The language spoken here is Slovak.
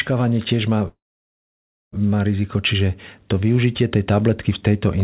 vyčkávanie tiež má, má riziko, čiže to využitie tej tabletky v tejto